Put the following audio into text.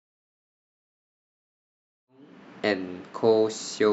Yeng Pway Ngon and Koh Seow